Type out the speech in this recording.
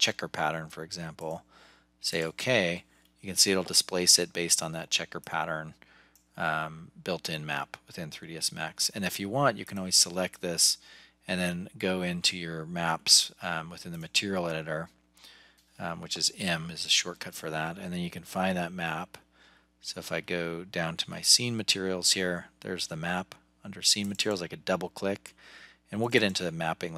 checker pattern, for example, say OK, you can see it'll displace it based on that checker pattern um, built-in map within 3ds Max. And if you want, you can always select this and then go into your maps um, within the material editor, um, which is M is a shortcut for that. And then you can find that map. So if I go down to my scene materials here, there's the map under scene materials. I could double click and we'll get into the mapping